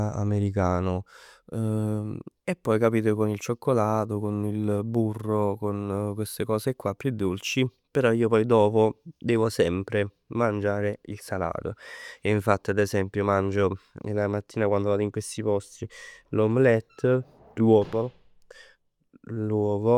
americano. E poi capito con il cioccolato, con il burro, con queste cose qua più dolci. Però io dopo devo sempre mangiare il salato. E infatti ad esempio mangio la mattina quando vado in questi posti l'omelette, l'uovo, l'uovo,